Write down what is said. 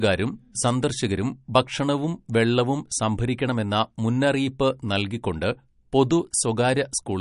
സന്ദർശകരും ഭക്ഷണവും വെള്ളവും സംഭരിക്കണമെന്ന മുന്നറിയിപ്പ് നൽകിക്കൊണ്ട് പൊതു, സ്വകാര്യ സ്കൂളുകൾ